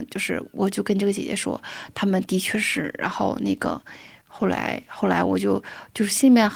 就是我就跟这个姐姐说，他们的确是。然后那个，后来后来我就就是心里面